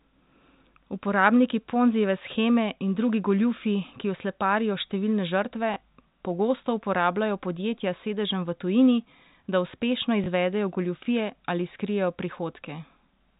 Uporabniki Ponzijeve sheme in drugi goljufi, ki osleparijo številne žrtve, pogosto uporabljajo podjetja s sedežem v tujini, da uspešno izvedejo goljufije ali skrijejo prihodke.